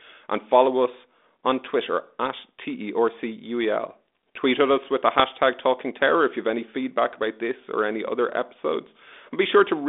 and follow us on Twitter at TERCUEL. Tweet at us with the hashtag Talking Terror if you have any feedback about this or any other episodes. And be sure to